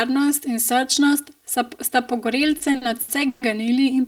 in srčnost sta pogorelce nadvse ganili in